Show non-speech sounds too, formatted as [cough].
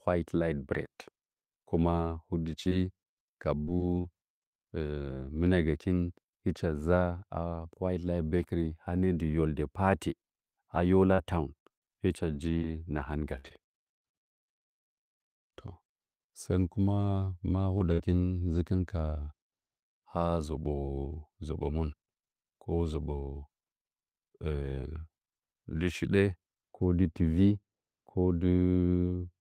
whitelight bread kuma huɗgɨchi kabu [hesitation] mɨnngɚn gachi kahichɚ dza a whitelight bakery ganɚ dɨ yu de party ha yola town hɨcha dzɨ nahan gale to sɚn ma kuma maa hudakɨh dzɨkɨn ka ha zɚbɚ zɚbomɨh [hesitation] ko nggɨ dɨ shiɗe idɨ tivi [unintelligible]